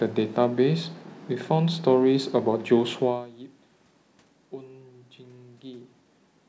The Database We found stories about Joshua Ip Oon Jin Gee